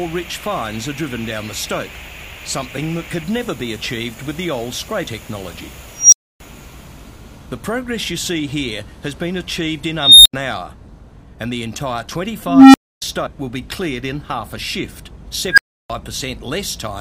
ore-rich fines are driven down the stope, something that could never be achieved with the old scraper technology. The progress you see here has been achieved in an hour, and the entire 25 stope will be cleared in half a shift, 75% less time